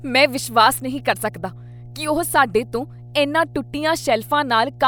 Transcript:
ਮੈਂ ਵਿਸ਼ਵਾਸ ਨਹੀਂ ਕਰ ਸਕਦਾ ਕੀ ਉਹ ਸਾਡੇ ਤੋਂ ਇਨ੍ਹਾਂ ਟੁੱਟੀਆਂ ਸ਼ੈਲਫਾਂ ਨਾਲ